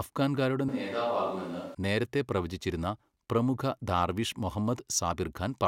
അഫ്ഘാൻകാരുടെ നേതാവാകുമെന്ന് നേരത്തെ പ്രവചിച്ചിരുന്ന പ്രമുഖ ദാർവിഷ് മൊഹമ്മദ് സാബിർ ഖാൻ